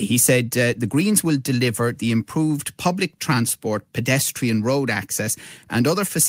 he said uh, the Greens will deliver the improved public transport, pedestrian road access, and other